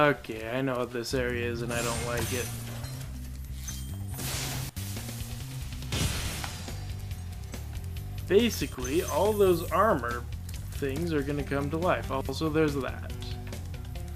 Okay, I know what this area is and I don't like it. basically all those armor things are going to come to life. Also, there's that.